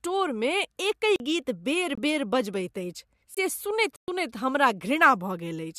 स्टोरमे एकहि गीत बेर बेर बजबैत अछि से सुनैत सुनैत हमरा घृणा भऽ गेल अछि।